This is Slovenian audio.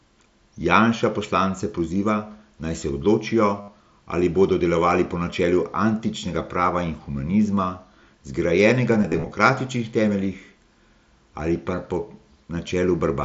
Janša poslance poziva, naj se odločijo, ali bodo delovali po načelu antičnega prava in humanizma, zgrajenega na demokratičnih temeljih, ali pa po načelu